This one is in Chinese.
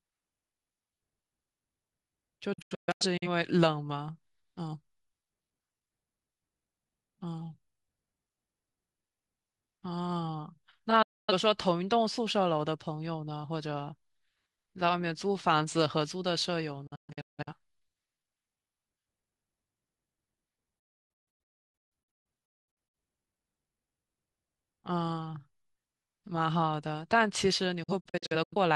就主要是因为冷吗？嗯嗯。啊，那说同一栋宿舍楼的朋友呢，或者在外面租房子合租的舍友呢这一类的，嗯，蛮好的。但其实你会不会觉得过